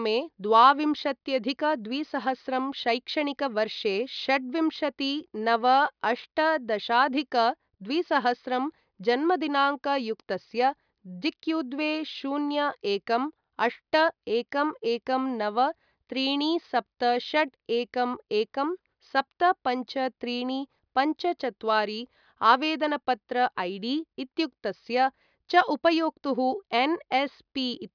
तमे द्वाविंशत्यधिक द्विसहस्रं शैक्षणिकवर्षे षड्विंशति नव अष्टदशाधिक द्विसहस्रं जन्मदिनाङ्कयुक्तस्य डिक्यूद्वे शून्य एकं अष्ट एकं एकं नव त्रीणि सप्त षट् एकं एकं सप्त पञ्च त्रीणि पञ्च चत्वारि आवेदनपत्र ऐडी इत्युक्तस्य च उपयोक्तुः एन्.एस्.पी.